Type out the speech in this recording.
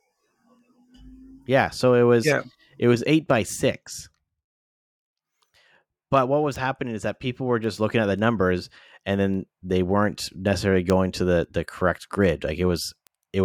Yeah, so it was yeah. it was eight by six. But what was happening is that people were just looking at the numbers and then they weren't necessarily going to the the correct grid. Like it was it